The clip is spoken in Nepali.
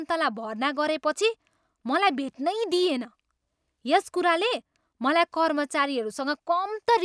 आफन्तलाई भर्ना गरेपछि मलाई भेट्नै दिइएन। यस कुराले मलाई कर्मचारीहरूसँग कम त